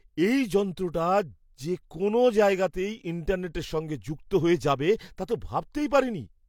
এই যন্ত্রটা যে যে কোনও জায়গাতেই ইন্টারনেটের সঙ্গে যুক্ত হয়ে যাবে তা তো ভাবতেই পারিনি!